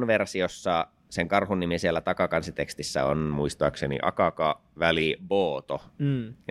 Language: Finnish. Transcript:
versiossa sen karhun nimi siellä takakansitekstissä on muistaakseni Akaka väli Booto. Mm.